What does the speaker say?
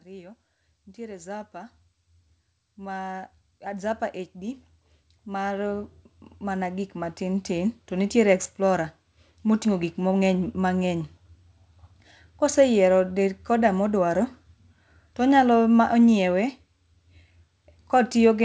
airyo, nitiere zapa, zapa HD mar mana gik matin tin to nitie explorer motingo gik mangeny. Koseyiero decoder modwaro, to onyalo nyiewe kotiyo gi